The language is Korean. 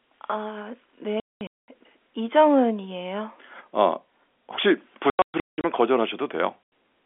아, 네. 이정은이에요. 아, 혹시 부담스러우시면 거절하셔도 돼요.